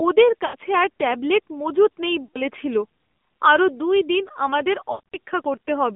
ওদের কাছে আর ট্যাবলেট মজুত নেই বলেছিলো। আরও দুই দিন আমাদের অপেক্ষা করতে হবে।